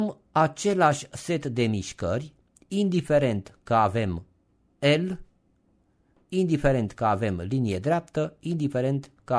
același set de mișcări, indiferent că avem L, indiferent că avem linie dreaptă, indiferent că